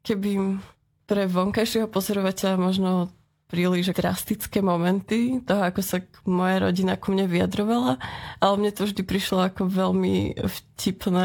keby pre vonkajšieho pozorovateľa možno príliš drastické momenty, toho, ako sa moja rodina ku mne vyjadrovala, ale mne to vždy prišlo ako veľmi vtipné,